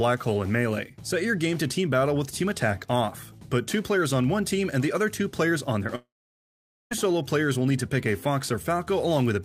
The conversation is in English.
black hole in Melee. Set your game to team battle with team attack off. Put two players on one team and the other two players on their solo players will need to pick a Fox or Falco along with a